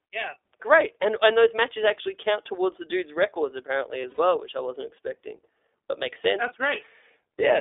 yeah, great. And and those matches actually count towards the dude's records apparently as well, which I wasn't expecting, but makes sense. That's great. Yeah. Mm-hmm.